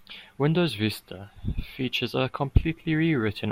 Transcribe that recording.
Windows Vista features a completely re-written